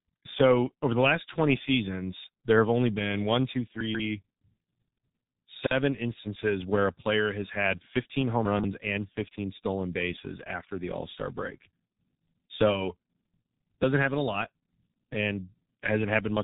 So over the last 20 seasons, there have only been one, two, three, seven instances where a player has had 15 home runs and 15 stolen bases after the All Star break. So, doesn't happen a lot and hasn't happened much